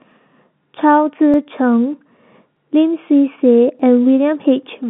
Chao Tzee Cheng Lim Swee Say and William H